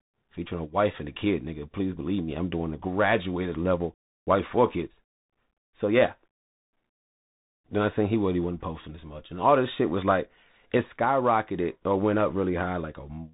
featuring a wife and a kid. Nigga, please believe me, I'm doing a graduated level wife for kids. So yeah. Then I seen he really wasn't posting as much, and all this shit was like it skyrocketed or went up really high like a